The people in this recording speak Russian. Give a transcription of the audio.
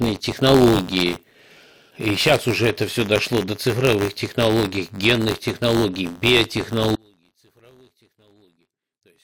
технологии. И сейчас уже это все дошло до цифровых технологий, генных технологий, биотехнологий, цифровых технологий. То есть